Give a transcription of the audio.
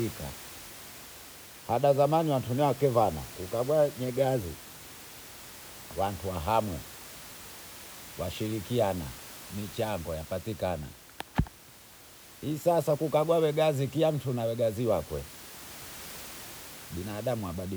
hata zamani watunuakevana kukagua nyegazi wantuwahame washirikiana michango yapatikana. Hii sawa kukagua vegazi kila mtu na vegaziwake binadamu abadilika